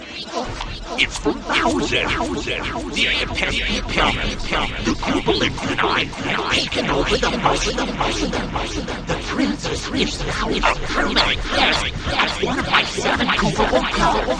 It's from Bowser, the imperial pelvis, the cruel infinite, taken over the most of the most of the most of the princess lives The in a permanent yes, as one of my seven culpable culpable